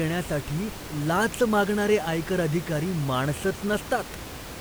देण्यासाठी लाच मागणारे आयकर अधिकारी माणसंच नसतात.